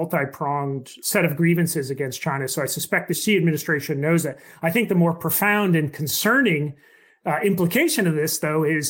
multi pronged set of grievances against China. So I suspect the Xi administration knows it. I think the more profound and concerning uh, implication of this, though, is